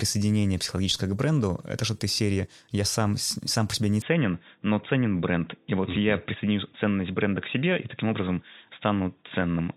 присоединение психологическое к бренду, это что-то из серии «я сам, сам по себе не ценен, но ценен бренд». И вот mm-hmm. я присоединю ценность бренда к себе и таким образом стану ценным